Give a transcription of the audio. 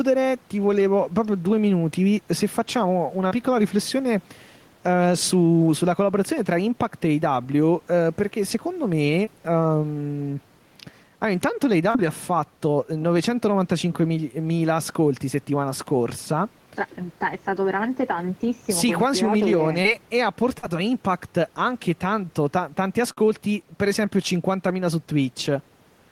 chiudere, ti volevo proprio due minuti. Se facciamo una piccola riflessione. Uh, su, sulla collaborazione tra Impact e AW uh, eh, perché secondo me um, ehm, allora, ah, intanto l'AW ha fatto 995.000 ascolti settimana scorsa tra- è stato veramente tantissimo. Sì, quasi un milione che... e ha portato a Impact anche tanto, ta- tanti ascolti, per esempio 50.000 su Twitch.